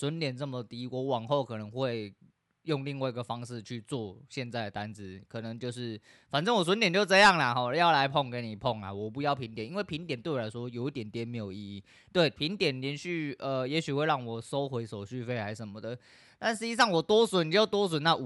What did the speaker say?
损点这么低，我往后可能会。用另外一个方式去做现在的单子，可能就是反正我损点就这样啦，吼，要来碰给你碰啊，我不要平点，因为平点对我来说有一点点没有意义。对，平点连续呃，也许会让我收回手续费还是什么的，但实际上我多损就多损那五